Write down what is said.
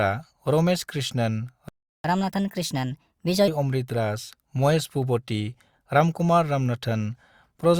Ramesh Krishnan, Ramanathan Krishnan, Vijay Amritraj, Mahesh Bhupathi, Ramkumar Ramanathan,